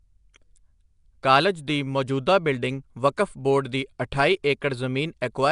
college ਦੀ ਮੌਜੂਦਾ building ਵਕਫ ਬੋਰਡ ਦੀ ਅਠਾਈ ਏਕੜ ਜਮੀਨ ਅੇੈਕੁਆਇਰ